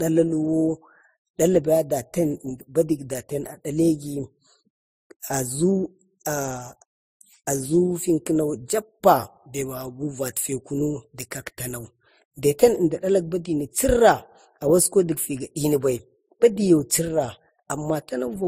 dalunu, dalaza daten, əmdak badek daten adala gi, azu ah ah azu finkənau jappa, bi babu fi vakfi gaku kak tanau. daten əmda a dalak badina chirra awaskanu dək figadini bai, badi yau chirra. amma tonakau va